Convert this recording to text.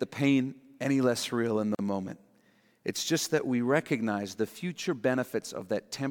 the pain any less real in the moment. It's just that we recognize the future benefits of that